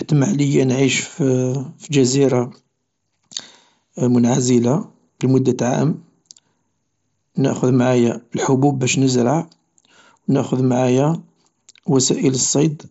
يتحتم عليا نعيش في جزيرة منعزلة لمدة عام ناخذ معايا الحبوب باش نزرع و ناخذ معايا وسائل الصيد